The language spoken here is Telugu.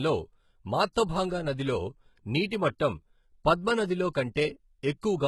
మాత్థభాంగా నదిలో నీటి మట్టం పద్మ నదిలో కంటే ఎక్కువగా